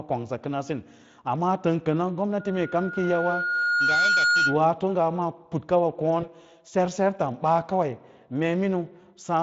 kongsa kən a siu, amma tən kəna gomnati mee kam kiyi yawa nga yaɗda putwaato ngawa maa put kawa kôōn sersertar ɓaa kawai mee miniu sǎǎd